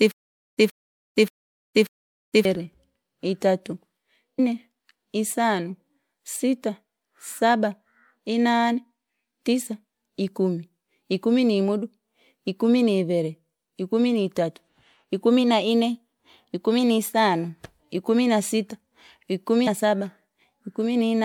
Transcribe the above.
iviri, itatu, ine, isanu. sita, saba, inani, tisa, ikumi, ikumi ni imudu, ikumi ni iviri, ikumi ni itatu, ikumi na ine, ikumi ni isanu, ikumi na sita, ikumi na saba, ikumi ni